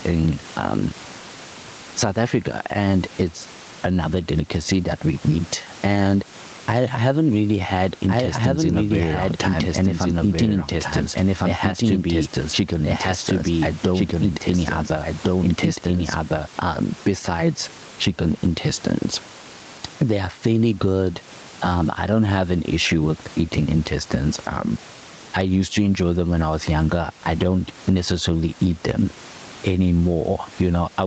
in um, South Africa, and it's another delicacy that we eat. And I, I haven't really had intestines in a very long time. And if I'm eating intestines, it has to be chicken intestines. I don't eat any other intestines um, besides chicken intestines. They are fairly good. Um, I don't have an issue with eating intestines. Um, I used to enjoy them when I was younger. I don't necessarily eat them anymore. You know, I